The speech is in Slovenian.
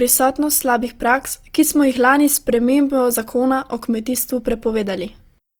prisotnost slabih praks, ki smo jih lani s spremembo zakona o kmetijstvu prepovedali.